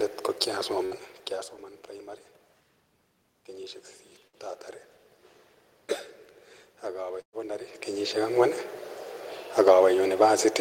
kiasoman en primary kenyisiek sisit ako kiowe sekondary akowe university